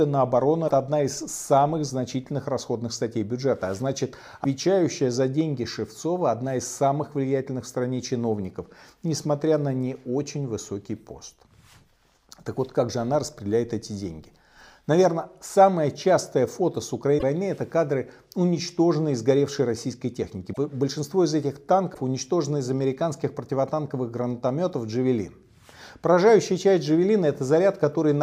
на оборону – это одна из самых значительных расходных статей бюджета, а значит, отвечающая за деньги Шевцова – одна из самых влиятельных в стране чиновников, несмотря на не очень высокий пост. Так вот, как же она распределяет эти деньги? Наверное, самое частое фото с украинской войны – это кадры уничтоженной и сгоревшей российской техники. Большинство из этих танков уничтожены из американских противотанковых гранатометов «Джавелин». Поражающая часть «Джавелина» – это заряд, который